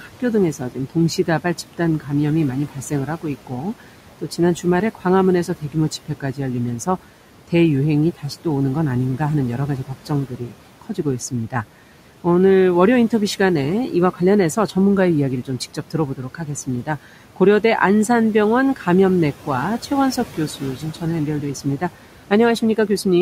학교 등에서 지금 동시다발 집단 감염이 많이 발생을 하고 있고 또 지난 주말에 광화문에서 대규모 집회까지 열리면서 대유행이 다시 또 오는 건 아닌가 하는 여러 가지 걱정들이 커지고 있습니다. 오늘 월요 인터뷰 시간에 이와 관련해서 전문가의 이야기를 좀 직접 들어보도록 하겠습니다. 고려대 안산병원 감염내과 최원석 교수 지금 전화 연결돼 있습니다. 안녕하십니까 교수님?